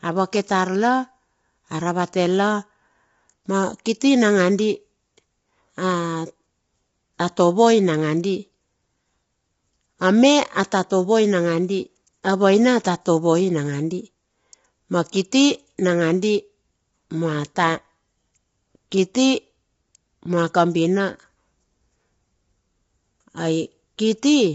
a vaki tar la. a ravate la ma kiti nangandi, a atovoi nangandi. A me a ta tovoi nangandi, a vaina a ta tovoi nagandi. Ma kiti nangandi mua ta, kiti mua kabina, ai kiti